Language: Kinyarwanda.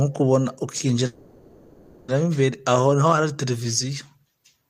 nk'uko ubona ukinjiramo imbere aho niho hari televiziyo